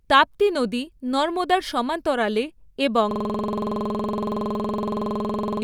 তাপ্তি নদী নর্মদার সমান্তরালে এবং